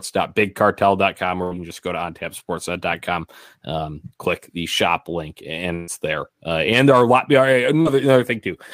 tapsports.bigcartel.com, or you can just go to ontapsports.com, um, click the shop link, and it's there. Uh, and our lot, uh, another another thing too,